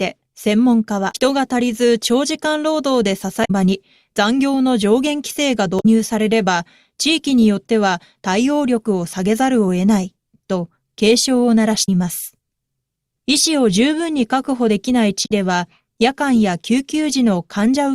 て専門家は、人が足りず長時間労働で支場に残業の上限規制が導入されれば、地域によっては対応力を下げざるを得ないと、警鐘を鳴らしいます。医師を十分に確保できない地では、夜間や救急時の患者受